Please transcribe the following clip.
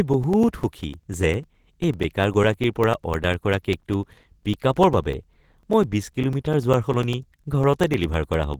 বহুত সুখী যে এই বেকাৰগৰাকীৰ পৰা অৰ্ডাৰ কৰা কে'কটো পিক্আপৰ বাবে মই ২০ কিলোমিটাৰ যোৱাৰ সলনি ঘৰতে ডেলিভাৰ কৰা